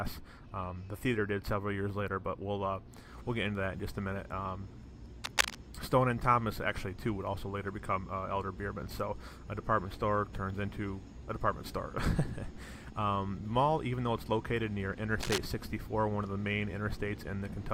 Um, the theater did several years later, but we'll uh, we'll get into that in just a minute. Um, Stone and Thomas actually too would also later become uh, Elder Beerman, so a department store turns into a department store. um, mall, even though it's located near Interstate 64, one of the main interstates in the